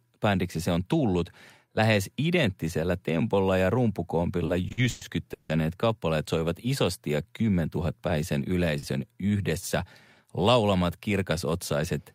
se on tullut, lähes identtisellä tempolla ja rumpukompilla jyskyttäneet kappaleet soivat isosti ja 10 000 päisen yleisön yhdessä. Laulamat kirkasotsaiset